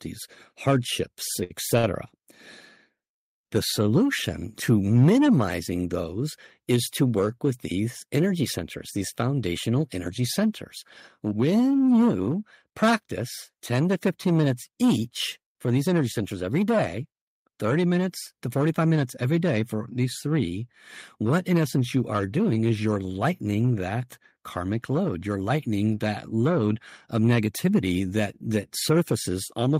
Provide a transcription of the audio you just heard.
hardships, etc. The solution to minimizing those is to work with these energy centers, these foundational energy centers. When you practice 10 to 15 minutes each for these energy centers every day, 30 minutes to 45 minutes every day for these three, what in essence you are doing is you're lightening that karmic load. You're lightening that load of negativity that, that surfaces almost